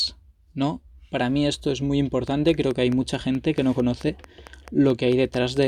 ¿no? Para mí esto es muy importante, creo que hay mucha gente que no conoce lo que hay detrás de